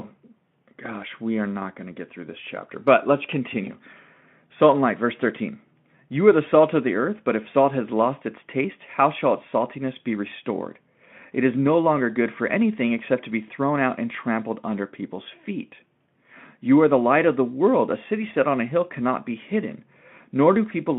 gosh, we are not going to get through this chapter, but let's continue. Salt and light, verse 13. You are the salt of the earth, but if salt has lost its taste, how shall its saltiness be restored? It is no longer good for anything except to be thrown out and trampled under people's feet. You are the light of the world. A city set on a hill cannot be hidden. Nor do people